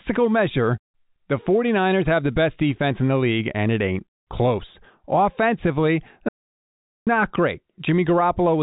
measure, the 49ers have the best defense in the league, and it ain't close. Offensively, the not great. Jimmy Garoppolo